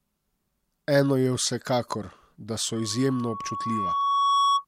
Eno je vsekakor, da so izjemno občutljiva.